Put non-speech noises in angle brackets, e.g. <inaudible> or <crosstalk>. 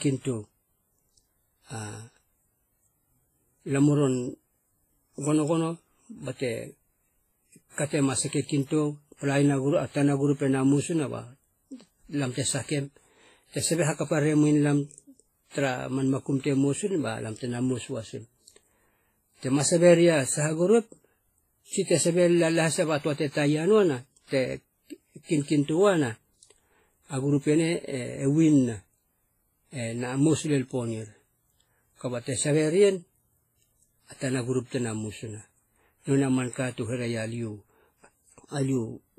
kintou. A lam u ron gono bate katema sake kintou palaina <hesitation> taina gurup ena mousina ba lam te sakem, te sabe hakapa ramoen lam tara man makum te mois rien ba lam tena mous uasim. Tema sabe ria saha gurup tsi te sebe lila lahisa ba töa te taia nöana te kinkin toana, a gurup eni e uinina, ena mous lel po nir, kaba te saberian a tana gurup tena mousina. Nonei a manka tu hereia liu, a liu